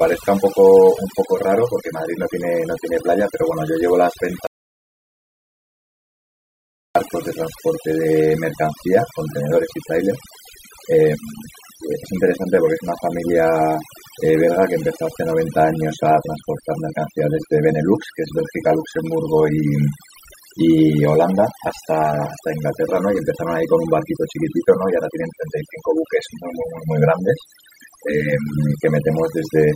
parezca un poco, un poco raro, porque Madrid no tiene, no tiene playa, pero bueno, yo llevo las ventas barcos de transporte de mercancía, contenedores y trailers. Eh, es interesante porque es una familia eh, belga que empezó hace 90 años a transportar mercancías desde Benelux, que es Bélgica, Luxemburgo y, y Holanda hasta, hasta Inglaterra, ¿no? Y empezaron ahí con un barquito chiquitito, ¿no? Y ahora tienen 35 buques muy, muy, muy, muy grandes, eh, que metemos desde